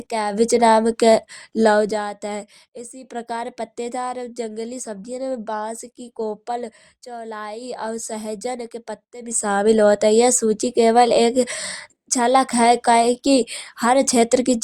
कैबेज नाम के लाओ जात हैं। इसी प्रकार पत्तेदार जंगली सब्जियाँ मा बाँस की कोपल और चौलाई और सेहजन के पत्ते भी शामिल होत हैं। यह सूची केवल एक झलक हैं। कहेकी हर क्षेत्र की